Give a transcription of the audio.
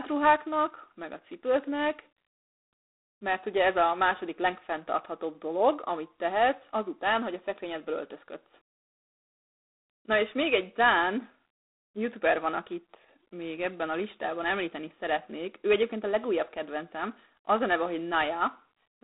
ruháknak, meg a cipőknek, mert ugye ez a második legfenntarthatóbb dolog, amit tehetsz, azután, hogy a szekrényedből öltözködsz. Na és még egy Dán youtuber van, akit még ebben a listában említeni szeretnék. Ő egyébként a legújabb kedvencem, az a neve, hogy Naya,